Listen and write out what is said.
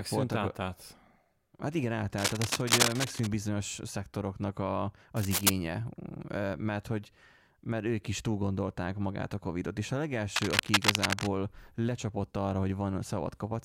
megszűnt, voltak, átállt. Hát igen, átállt. Tehát az, hogy megszűnt bizonyos szektoroknak a, az igénye, mert hogy mert ők is túl gondolták magát a Covid-ot. És a legelső, aki igazából lecsapott arra, hogy van szabad